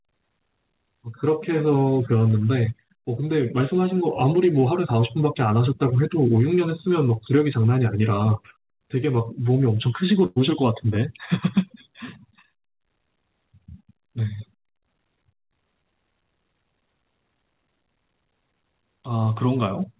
어, 그렇게 해서 배웠는데, 어, 근데 말씀하신 거 아무리 뭐 하루에 40분밖에 안 하셨다고 해도 5, 6년 했으면 막 구력이 장난이 아니라 되게 막 몸이 엄청 크시고 좋으실 것 같은데. 네. 아, 그런가요?